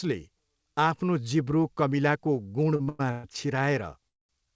आफ्नो जिब्रो कमिलाको गुँडमा छिराएर